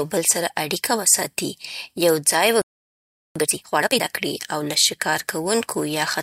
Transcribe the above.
بل سره اړیکه وساتي، یو ځای وګرځي، خواړه پیدا کړي، او له ښکار کوونکو یا